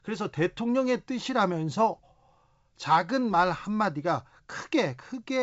그래서 대통령의 뜻이라면서 작은 말 한마디가 크게 크게